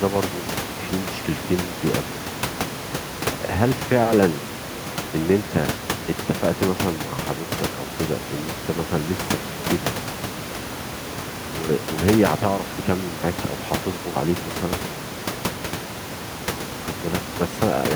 ده برضو ايه في مشكلتين بيقابلوك هل فعلا ان انت اتفقت مثلا مع حبيبتك او كده ان انت مثلا لسه بتبتدي و- وهي هتعرف تكمل معاك او هتصبر عليك مثلا واخد بالك بس أنا